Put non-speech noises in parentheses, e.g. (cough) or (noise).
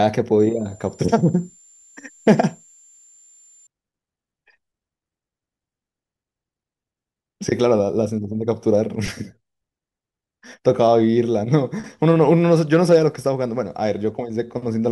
Cada que podía capturar. (laughs) Sí, claro, la, la sensación de capturar (laughs) tocaba vivirla, ¿no? Uno, no, uno no- yo no sabía lo que estaba jugando. Bueno, a ver, yo comencé conociendo